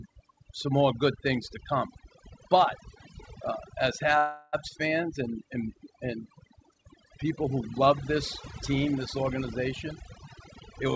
some more good things to come. But uh, as Habs fans and and and people who love this team, this organization, it would